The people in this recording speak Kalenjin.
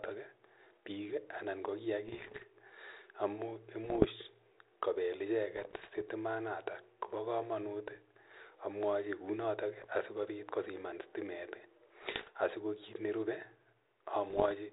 biik ana ko kiakik amun imuch kopell icheket sitimanatak Kobo komonut amwochi kunoto asikopit kosiman sitimet asiko kiit nerubei amwochi